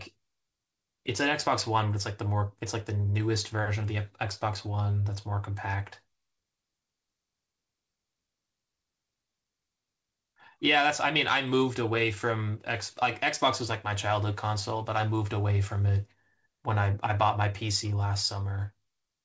it's an Xbox One, but it's like the more it's like the newest version of the Xbox One that's more compact. Yeah, that's, I mean, I moved away from X, like Xbox was like my childhood console, but I moved away from it when I, I bought my PC last summer.